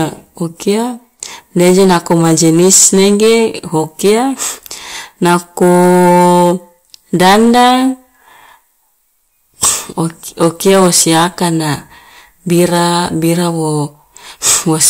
o kia ne je nako nga jenis nege ho kia nako dandang o ki- o kia wo si akana bira, bira wo wos-